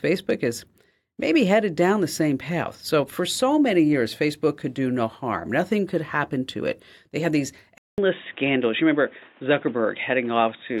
Facebook is maybe headed down the same path. So, for so many years, Facebook could do no harm. Nothing could happen to it. They had these endless scandals. You remember Zuckerberg heading off to